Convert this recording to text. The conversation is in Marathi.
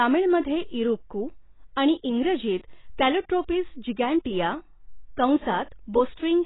तामीळमध्ये इरुक्कु आणि इंग्रजीत कॅलोट्रोपिस जिगॅन्टिया कंसात बोस्ट्रिंग